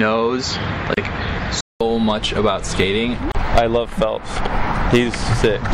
knows like so much about skating. I love Phelps. He's sick.